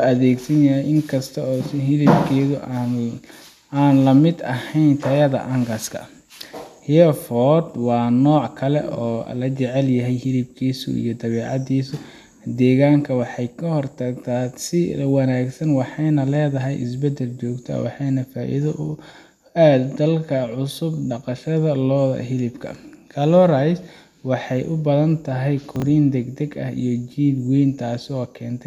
adag yahay inkasta oo hilibkeeda aan la mid ahayn tayada Angus Hereford waa nooc kale oo la jecel yahay hilibkiisa iyo dabeecaddiisa degan waxay korodhsataa si wanaagsan waxayna leedahay isbeddel joogto ah waxaana faa’iido u ah dadka ku cusub dhaqashada lo’da hilibka Charolais waxay u badan tahay korriin degdeg ah iyo jidh weyn taasoo keenta